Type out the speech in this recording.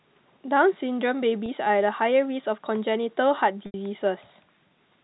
Down Syndrome babies are at higher race of congenital heart diseases